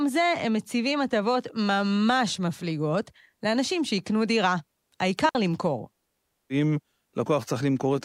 זה הם מציבים הטבות ממש מפליגות לאנשים שיקנו דירה. העיקר למכור. אם לקוח צריך למכור את